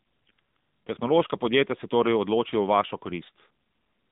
Tehnološka podjetja se torej odločijo v vašo korist.